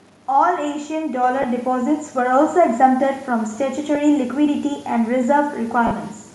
all Asian dollar deposits were also exempted from statutory liquidity and reserve requirements